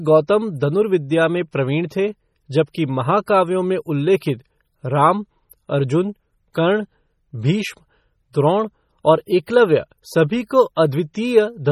गौतम धनुर्विद्या में प्रवीण थे, जबकि महाकाव्यों में उल्लेखित राम, अर्जुन, कर्ण, भीष्म, द्रोण और एकलव्य सभी को अद्वितीय